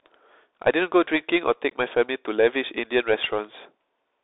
I didn't go drinking or take my family to lavish Indian restaurants